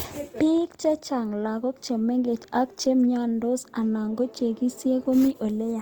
Bik cheehen ,lagok che mengech ak che myondos anan ko nyekisen komi oleya